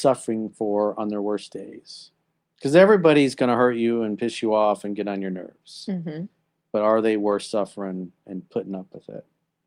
suffering for on their worst days? Because everybody's going to hurt you and piss you off and get on your nerves. hmm But are they worth suffering and putting up with it?